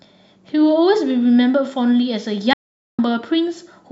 he will always be remembered fondly as a young humble prince who